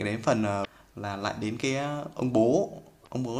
đến phần, ờ, là lại đến cái, a, ông bố, ông bố